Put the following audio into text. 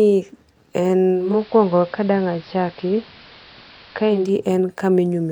en mokuongo' kadang' achaki kaendi en kama inyumoe